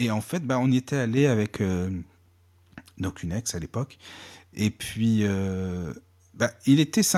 et en fait, bah, on y était allé avec euh, donc une ex à l'époque. Et puis, euh, bah, il était